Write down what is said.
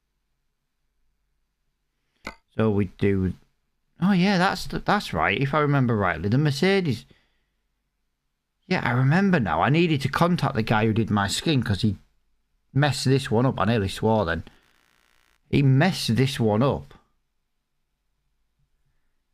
So we'd do... Oh, yeah, that's the, that's right. If I remember rightly, the Mercedes... Yeah, I remember now. I needed to contact the guy who did my skin because he messed this one up. I nearly swore then. He messed this one up.